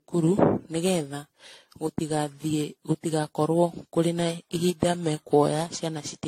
mathukuru, nĩgetha gũtigathiĩ, gũtigakorwo kũrĩ na ihinda mekuoya ciana citĩre